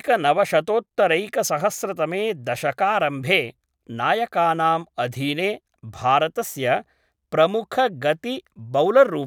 नवत्यधिकनवशतोत्तरैकसहस्रतमे दशकारम्भे, नायकानाम् अधीने, भारतस्य प्रमुखगतिबौलर्रूपेण